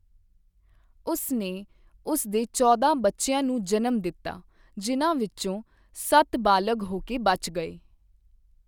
ਉਸ ਨੇ ਉਸ ਦੇ ਚੌਦਾਂ ਬੱਚਿਆਂ ਨੂੰ ਜਨਮ ਦਿੱਤਾ, ਜਿਨ੍ਹਾਂ ਵਿੱਚੋਂ ਸੱਤ ਬਾਲਗ ਹੋ ਕੇ ਬਚ ਗਏ।